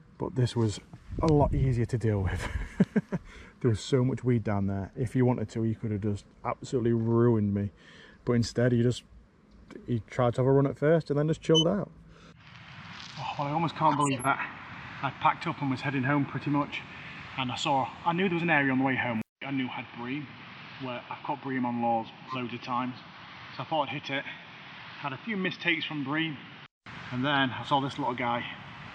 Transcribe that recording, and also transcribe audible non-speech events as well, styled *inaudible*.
but this was a lot easier to deal with. *laughs* there was so much weed down there. If you wanted to, you could have just absolutely ruined me. But instead, he just he tried to have a run at first and then just chilled out. Oh, well, I almost can't believe that. I packed up and was heading home pretty much. And I saw, I knew there was an area on the way home which I knew had bream, where I've caught bream on lures loads of times. So I thought I'd hit it. Had a few mistakes from bream. And then I saw this little guy